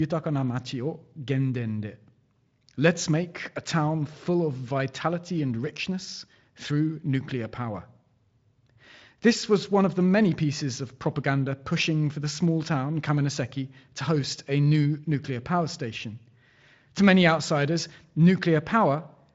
yutaka na machi o genden de Let's make a town full of vitality and richness through nuclear power. This was one of the many pieces of propaganda pushing for the small town Kaminoseki to host a new nuclear power station. To many outsiders, nuclear power